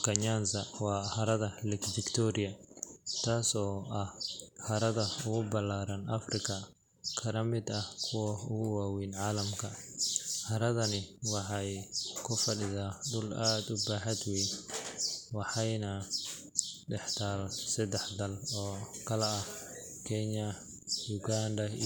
Nyanza waa harada Lake Victoria, taasoo ah harada ugu ballaaran Afrika kana mid ah kuwa ugu waaweyn caalamka. Haradani waxay ku fadhidaa dhul aad u baaxad weyn waxayna dhex taal saddex dal oo kala ah Kenya, Uganda iyo